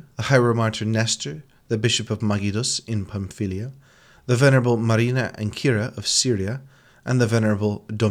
the Hieromartyr Nestor, the Bishop of Magidus in Pamphylia, the Venerable Marina and Kyra of Syria, and the Venerable